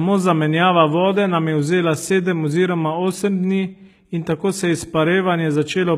zamenjava vode nam je vzela sedem oziroma osem dni in tako se je izparevanje začelo